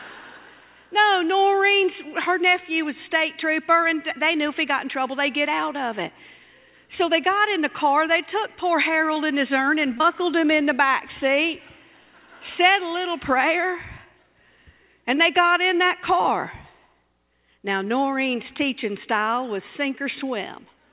No, Noreen's, her nephew was state trooper, and they knew if he got in trouble, they'd get out of it. So they got in the car, they took poor Harold and his urn and buckled him in the back seat, said a little prayer, and they got in that car. Now, Noreen's teaching style was sink or swim.